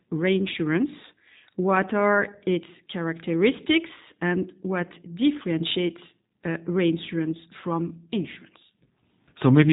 reinsurance, what are its characteristics, and what differentiates uh, reinsurance from insurance. So maybe